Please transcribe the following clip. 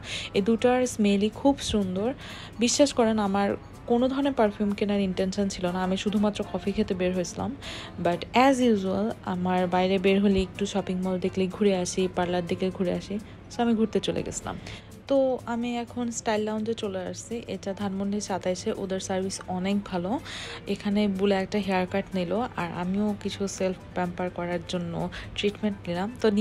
এই দুটার স্মেলই খুব সুন্দর বিশ্বাস করেন আমার কোনো ধরনের পারফিউম কেনার ইন্টেনশন ছিল না আমি শুধুমাত্র কফি খেতে বের হয়েছিলাম বাট অ্যাজ ইউজুয়াল আমার বাইরে বের হলে একটু শপিং মল দেখলে ঘুরে আসি পার্লার দিকে ঘুরে আসি সো আমি ঘুরতে চলে গেছিলাম তো আমি এখন স্টাইল লাউঞ্জে চলে আসছি এটা ধানমন্ডি সাতাইশে ওদের সার্ভিস অনেক ভালো এখানে বুলে একটা হেয়ার কাট নিল আর আমিও কিছু সেলফ প্যাম্পার করার জন্য ট্রিটমেন্ট নিলাম তো